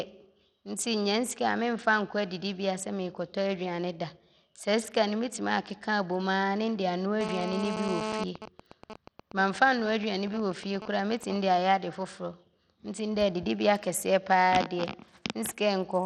nti nnya nsika a memfa nkɔ adidibea sɛ meekɔtɔ aduane da. Saa sika no, mɛtim aakeka abom ara de anoa aduane ne bi wɔ fie. Mamfa annoa aduane bi wɔ fie a koraa a, mɛtim de ayɛ ade foforɔ nti ndeɛ adidibea kɛseɛ pa ara deɛ, nsika ɔnkɔ